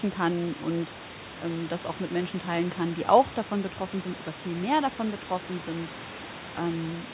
kann und ähm, das auch mit Menschen teilen kann, die auch davon betroffen sind oder viel mehr davon betroffen sind. Ähm,